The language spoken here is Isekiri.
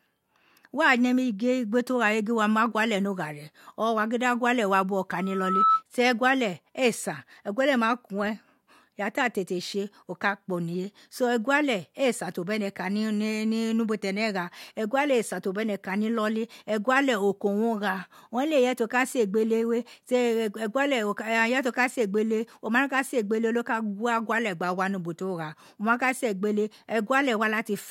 we wa nem gin egbe ti wa gha we wo wa mu eguale ni ughu ra ori wo wa gin di eguale wa buwo kani iloli ten eguale éè san eguale ma kuen ira ti a tete tse, o ku kpa onife so eguale éè san to bene ka ni who tene gha eguale éè sa to bene kani iloli eguale oko won gha, owun re leghe irefe ti o ka sen egbele we te egunle aghan neye ti o kan sen egbele wo ma ka sen egbele do ka gwo eghale wa ni ubo fi wo ma gha, wo ma ka seri egbele eguale wa lati